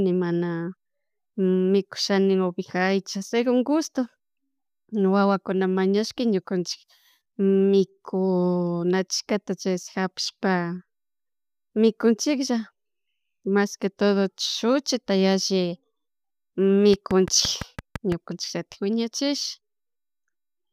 ni mana mikushani oveja aycha segun gusto wawakuna mañashka ñukunchik mikunachishkata chay hapishpa mikunchiklla mas que todo chuchitayalli mikunchik ñukunchik atik wiñachash.